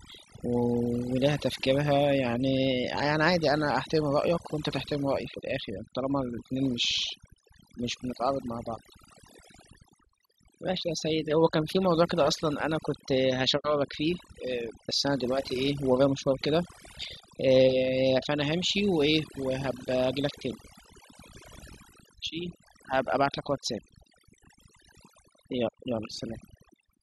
ولها تفكيرها يعني يعني عادي أنا أحترم رأيك وأنت تحترم رأيي في الآخر يعني طالما الاتنين مش مش بنتعارض مع بعض ماشي يا سيد هو كان في موضوع كده اصلا انا كنت هشاورك فيه آه، بس انا دلوقتي ايه ورايا مشوار كده آه، فانا همشي وايه وهبقى اجي لك تاني ماشي هبقى ابعت لك واتساب يلا يلا سلام